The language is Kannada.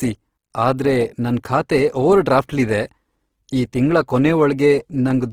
ಆದ್ರೆ ನನ್ ಖಾತೆ ಓವರ್ ಡ್ರಾಫ್ಟ್ಲ್ಲಿದೆ, ಈ ತಿಂಗ್ಳ ಕೊನೇ ಒಳ್ಗೆ ನಂಗ್